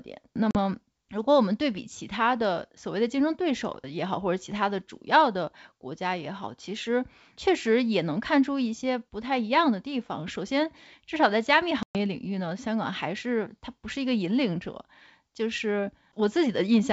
点，那么。如果我们对比其他的所谓的竞争对手的也好，或者其他的主要的国家也好，其实确实也能看出一些不太一样的地方。首先，至少在加密行业领域呢，香港还是它不是一个引领者。就是我自己的印象、